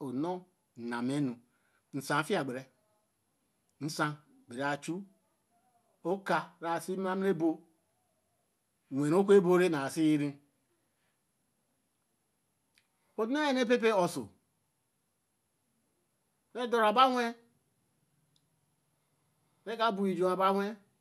nno na m̄me nu nsan a fiya gbere, nsan ba ra chu oka rase mara mara ebur wen ru ō ku bur rene se yi but na yen re ipe-pe o oso wen dore ba wen-l, wen ka bur jon ra ba we-n.